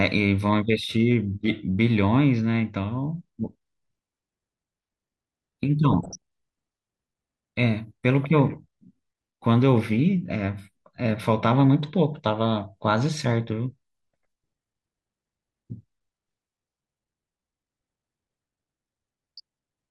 É, e vão investir bi- bilhões, né? Então, então, é, pelo que eu, quando eu vi, é, é, faltava muito pouco, tava quase certo, viu?